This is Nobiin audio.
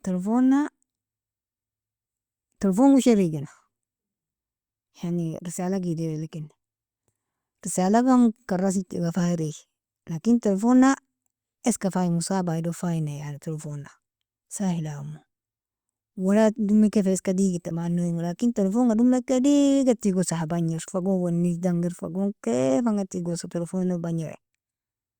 Tolofona tolfong ushaeri gena, yani risalag idearilkin, risalaga mumkina karrasil tiga fairi, lakin tolofona eska faimu, saba iado fainan yani tolofona, sahilamu, wala dummeke fa eska digitta ma- anoimu, lakin tolofonga dummekeag digitta tigosa ha bagnir, fa gon wenissdangir, fa gon kaifanga tigosa tolofonog bagnir ai.